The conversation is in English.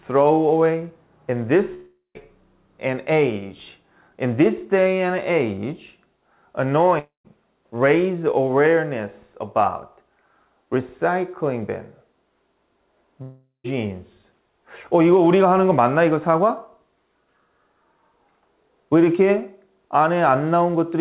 throw away, in this and age. In this day and age, annoying, raise awareness about recycling bin, jeans. 어, 이거 우리가 하는 거 맞나? 이거 사과? 왜 이렇게 안에 안 나온 것들이